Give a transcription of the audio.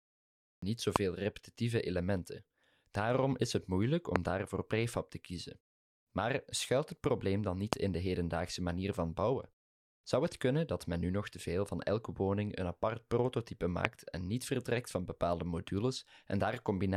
woningbouw niet zoveel repetitieve elementen. Daarom is het moeilijk om daarvoor prefab te kiezen. Maar schuilt het probleem dan niet in de hedendaagse manier van bouwen? Zou het kunnen dat men nu nog te veel van elke woning een apart prototype maakt en niet vertrekt van bepaalde modules en daar combinaties